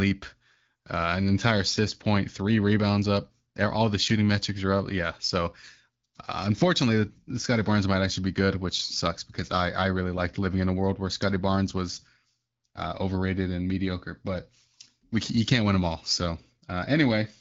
leap uh, an entire assist point, three rebounds up. All the shooting metrics are up. Yeah, so uh, unfortunately, Scottie Barnes might actually be good, which sucks because I, I really liked living in a world where Scottie Barnes was uh, overrated and mediocre, but we you can't win them all. So uh, anyway,